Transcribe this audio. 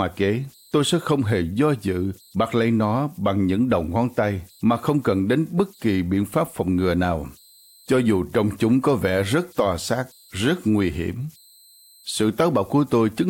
kế, tôi sẽ không hề do dự bắt lấy nó bằng những đầu ngón tay mà không cần đến bất kỳ biện pháp phòng ngừa nào cho dù trong chúng có vẻ rất to xác rất nguy hiểm sự táo bạo của tôi chứng